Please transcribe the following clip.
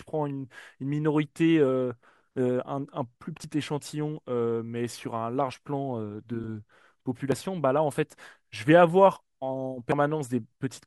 prends une, une minorité, euh, euh, un, un plus petit échantillon, euh, mais sur un large plan euh, de population, bah là, en fait, je vais avoir en permanence des petites